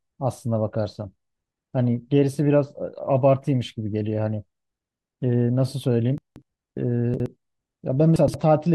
aslına bakarsan. Hani gerisi biraz e, abartıymış gibi geliyor hani. E, nasıl söyleyeyim? E, Ya ben mesela tatile